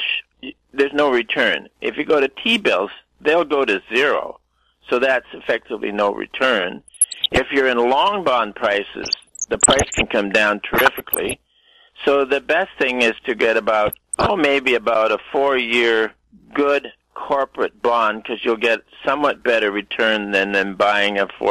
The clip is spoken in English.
there's no return. If you go to T-bills, they'll go to zero. So that's effectively no return. If you're in long bond prices, the price can come down terrifically. So the best thing is to get about, oh, maybe about a four year good corporate bond because you'll get somewhat better return than, than buying a four